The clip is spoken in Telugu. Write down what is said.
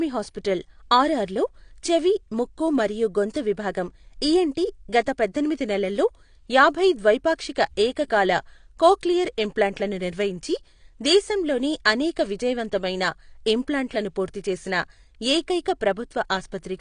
హాస్పిటల్ ఆర్ ఆర్ లో చెవి, ముక్కు మరియు గొంతు విభాగం ఈఎన్టీ గత పద్దెనిమిది నెలల్లో యాభై ద్వైపాక్షిక ఏకకాల కోక్లియర్ ఇంప్లాంట్లను నిర్వహించి దేశంలోనే అనేక విజయవంతమైన ఇంప్లాంట్లను పూర్తి చేసిన ఏకైక ప్రభుత్వ ఆసుపత్రిగా